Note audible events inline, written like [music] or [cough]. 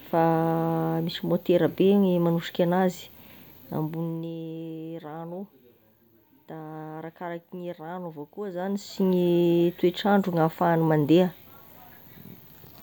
fa [hesitation] misy môtera be igny e magnosiky anazy, ambonigne [hesitation] rano io, da arakaraky gne rano avao koa zany, sy gne toetr'andro gn'afahagny mandeha.